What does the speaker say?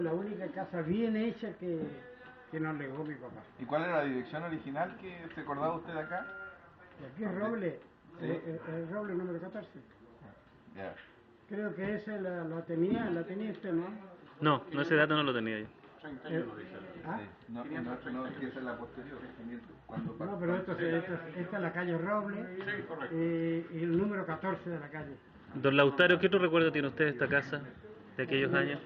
la única casa bien hecha que, que nos legó mi papá. ¿Y cuál era la dirección original que se acordaba usted acá? Aquí es Roble, el, eh, eh, eh, Roble número 14. Creo que esa la, la tenía, la tenía usted, ¿no? No, no ese dato no lo tenía yo. ¿Ah? No, pero esto, esta es la calle Robles eh, y el número 14 de la calle. Don Lautaro, ¿qué otro recuerdo tiene usted de esta casa, de aquellos años?